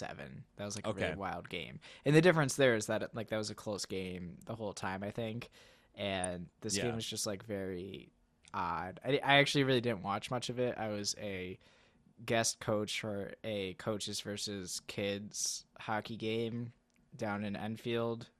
seven. That was like a okay. really wild game. And the difference there is that like that was a close game the whole time I think, and this yeah. game was just like very odd. I, I actually really didn't watch much of it. I was a guest coach for a coaches versus kids hockey game down in Enfield.